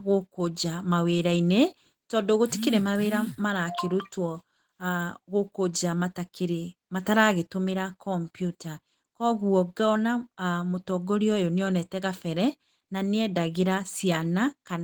gũkũ nja mawĩra -inĩ tondũ gũtikĩrĩ mawĩra marakĩrutwo aah gũkũ nja mataragĩtũmĩra kompiuta. Koguo ngona mũtongoria ũyũ nĩ onete gabere na nĩendegĩra ciana kana